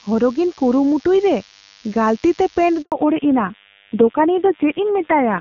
ᱦᱚᱨᱚᱜᱤᱧ ᱠᱩᱨᱩᱢᱩᱴᱩᱭ ᱨᱮ ᱜᱟᱹᱞᱛᱤ ᱛᱮ ᱯᱮᱱᱴ ᱚᱲᱮᱡ ᱮᱱᱟ ᱾ ᱫᱩᱠᱟᱹᱱᱤᱭᱟᱹ ᱫᱚ ᱪᱮᱫᱤᱧ ᱢᱮᱛᱟᱭᱟ